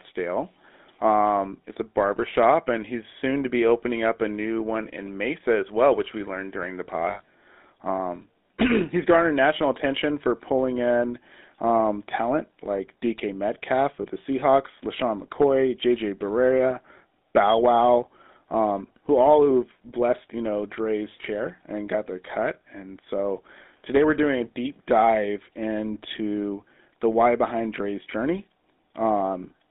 Scottsdale. Um, it's a barber shop, and he's soon to be opening up a new one in Mesa as well, which we learned during the pod. Um, he's garnered national attention for pulling in um, talent like DK Metcalf of the Seahawks, LaShawn McCoy, JJ Barrera, Bow Wow. Um, who all who've blessed you know Dre's chair and got their cut. And so today we're doing a deep dive into the why behind Dre's journey. Um,